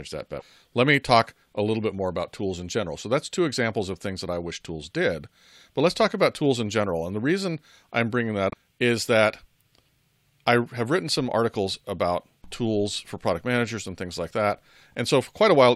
that better. let me talk a little bit more about tools in general. So that's two examples of things that I wish tools did. But let's talk about tools in general. And the reason I'm bringing that is that I have written some articles about tools for product managers and things like that. And so for quite a while,